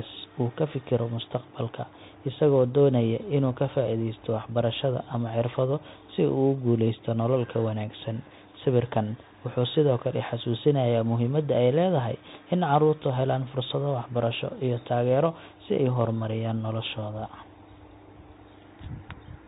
uu ku fikiro mustaqbalka, isagoo doonaya inuu ka faa’iidaysto waxbarashada ama xirfado si uu ugu guuleysto nolol ka wanaagsan. Sawirkan wuxuu sidoo kale i xasuusinayaa muhiimada ay leedahay in carruurtu helaan fursado waxbarasho iyo taageero si ay u horumariyaan noloshooda.